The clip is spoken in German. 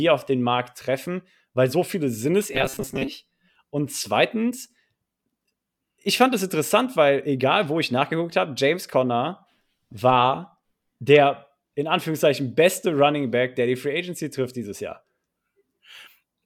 auf den Markt treffen, weil so viele sind es erstens nicht und zweitens, ich fand es interessant, weil egal wo ich nachgeguckt habe, James Conner war der in Anführungszeichen beste Running Back, der die Free Agency trifft dieses Jahr